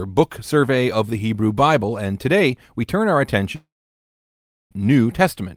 book survey of the Hebrew Bible, and today we turn our attention New Testament,